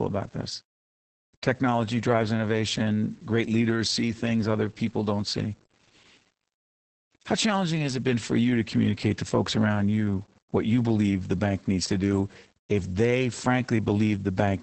about this. Technology drives innovation. Great leaders see things other people don't see. How challenging has it been for you to communicate to folks around you what you believe the bank needs to do if they frankly believe the bank